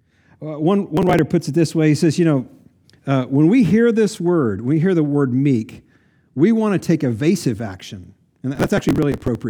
Uh, one, one writer puts it this way he says, You know, uh, when we hear this word, when we hear the word meek, we want to take evasive action. And that's actually really appropriate.